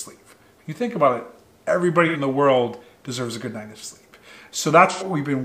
sleep. You think about it, everybody the world deserves a good night of sleep. So that's what we've been